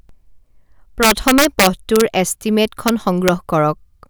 প্ৰথমে পথটোৰ এষ্টিমেটখন সংগ্ৰহ কৰক